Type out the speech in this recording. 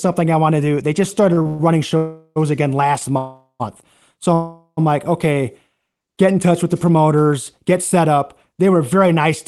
something I want to do. They just started running shows again last month. So I'm like, okay, get in touch with the promoters, get set up. They were very nice